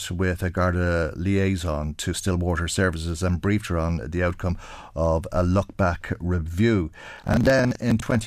with a Garda liaison to Stillwater Services and briefed her on the outcome of a lookback review. And then in